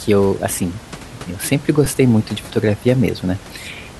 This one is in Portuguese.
que eu, assim, eu sempre gostei muito de fotografia mesmo, né?